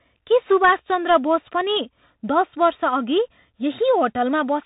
के सुभाष चन्द्र बोस पनि दस वर्षअघि यही होटलमा